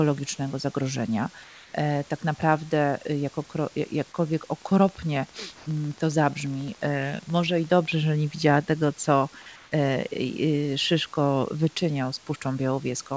ekologicznego zagrożenia. E, tak naprawdę, y, jako, y, jakkolwiek okropnie mm, to zabrzmi, e, może i dobrze, że nie widziała tego, co y, Szyszko wyczyniał z Puszczą Białowieską,